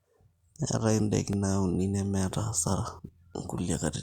meetae indaiki naauni nemeeta hasara nkulie katitin